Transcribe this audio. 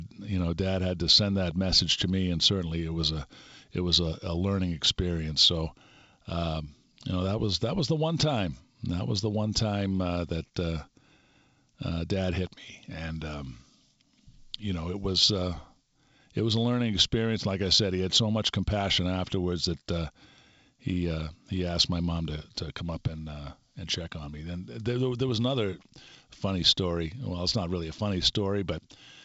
you know, Dad had to send that message to me, and certainly it was a it was a, a learning experience. So, um, you know, that was that was the one time. That was the one time uh, that uh, uh Dad hit me, and um, you know, it was uh, it was a learning experience. Like I said, he had so much compassion afterwards that uh, he he asked my mom to, to come up and and check on me. Then there, there was another funny story. Well, it's not really a funny story, but